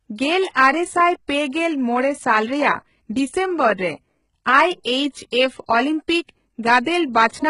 ᱜᱮᱞ ᱟᱨᱮ ᱥᱟᱭ ᱯᱮᱜᱮᱞ ᱢᱚᱲᱮ ᱥᱟᱞ ᱨᱮᱭᱟᱜ ᱰᱤᱥᱮᱢᱵᱚᱨ ᱨᱮ, ᱟᱭᱹ ᱮᱭᱤᱪᱹ ᱮᱯᱷ ᱚᱞᱤᱢᱯᱤᱠ ᱜᱟᱫᱮᱞ ᱵᱟᱪᱷᱟᱱᱟᱣ